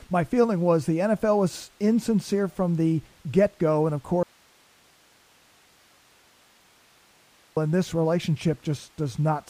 my feeling was the NFL was insincere from the get go. And of course, and this relationship just does not